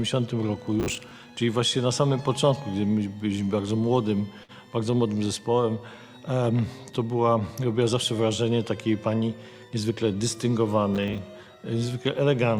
80 roku już, czyli właśnie na samym początku, gdy byliśmy bardzo młodym, bardzo młodym zespołem. To była, robiła zawsze wrażenie takiej pani niezwykle dystyngowanej, niezwykle